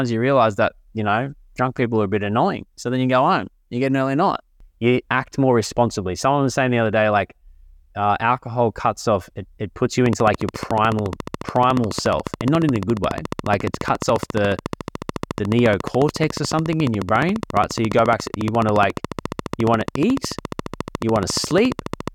you realize that, you know, drunk people are a bit annoying. So then you go home, you get an early night, you act more responsibly. Someone was saying the other day, like, uh, alcohol cuts off, it, it puts you into like your primal, primal self and not in a good way. Like it cuts off the, the neocortex or something in your brain, right? So you go back, you want to like, you want to eat, you want to sleep,